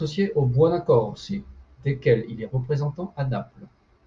associé aux Buonaccorsi, desquels il est représentant à Naples.